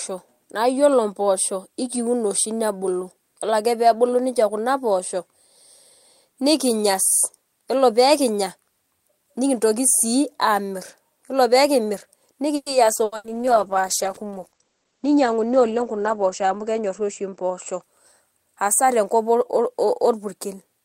na yiolo mpoosho ekiun oshi nebuku, yiolo ake ninye pebulu kunapoosho nikinya, yiolo pekinya nikintoki si amir, yiolo pekimir nikiya sokonini opaasha kumok, ninyanguni kuna poosho amu kenyori oshi mpoosho asaa tenkop orpurkel